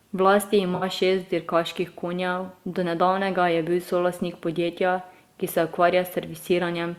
V lasti ima šest dirkaških konjev, do nedavnega je bil solastnik podjetja, ki se ukvarja s servisiranjem